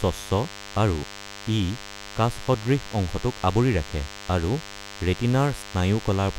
স্বচ্ছ আৰু ই কাচ সদৃশ অংশটোক আবৰি ৰাখে, আৰু ৰেটিনাৰ স্নায়ু কলাৰ